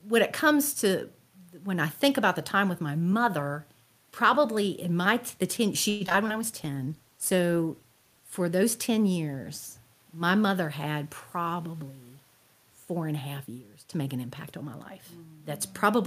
when it comes to when I think about the time with my mother, probably in my t- the 10 she died when I was 10. So for those 10 years, my mother had probably four and a half years to make an impact on my life. Mm. That's probably